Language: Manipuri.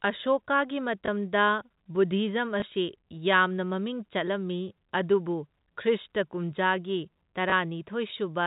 ꯑꯁꯣꯀꯥꯒꯤ ꯃꯇꯝꯗ ꯕꯨꯗꯙꯤꯖꯝ ꯑꯁꯤ ꯌꯥꯝꯅ ꯃꯃꯤꯡ ꯆꯠꯂꯝꯃꯤ, ꯑꯗꯨꯕꯨ ꯈ꯭ꯔꯤꯁꯇ ꯀꯨꯝꯖꯥꯒꯤ ꯇꯔꯥꯅꯤꯊꯣꯢ ꯁꯨꯕ